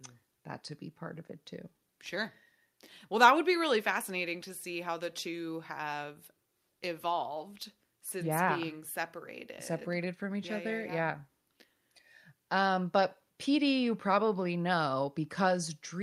that to be part of it too. Sure. Well, that would be really fascinating to see how the two have evolved since yeah. being separated. Separated from each yeah, other. Yeah, yeah. Um, but piri, you probably know because